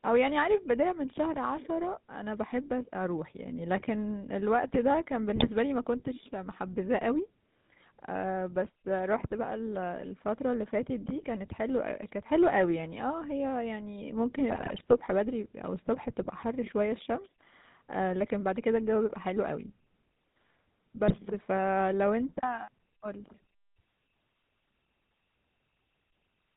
او يعني عارف بدايه من شهر عشرة انا بحب أس- اروح يعني لكن الوقت ده كان بالنسبه لي ما كنتش محبذاه قوي آه بس رحت بقى ال- الفترة اللي فاتت دي كانت حلوة كانت حلوة قوي يعني اه هي يعني ممكن يبقى الصبح بدري او الصبح بتبقى حر شوية الشمس آه لكن بعد كده الجو بيبقى حلو قوي بس فلو انت قولي